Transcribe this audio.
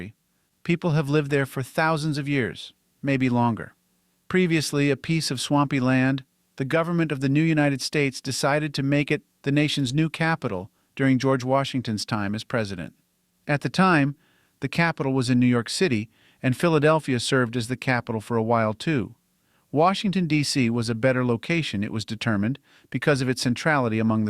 People have lived there for thousands of years, maybe longer. Previously, a piece of swampy land, the government of the new United States decided to make it the nation's new capital during George Washington's time as president. At the time, the capital was in New York City, and Philadelphia served as the capital for a while too. Washington, D.C. was a better location, it was determined, because of its centrality among the